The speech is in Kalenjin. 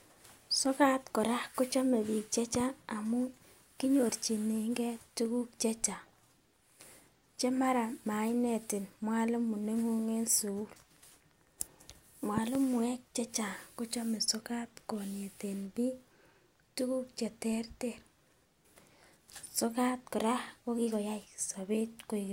Sokat Koraa kochome bik chechang amun konyorchinengee tukuk chechang chemara mainetin mwalimu nenguny en sukul , mwalimuek chechang kochome sokat koneten bik tukuk cheterter . Sokat Koraa kokikoyai sobet koik